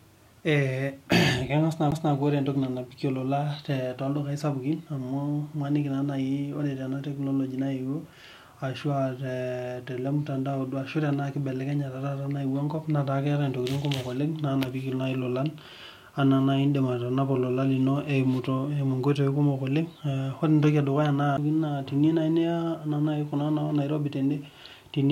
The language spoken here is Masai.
Ee kengas aaku ore entoki nanap enkurma tekulo dukau sapukin amu imaniki ore technology naewuo ashu aa telemtandao nataa keetae ntokitin kumok oleng nanapieki lolan naa nai indim atanapa lolan eimu nkoitoi kumok anaa teniyeiu nai niya nonairobi tiniyieu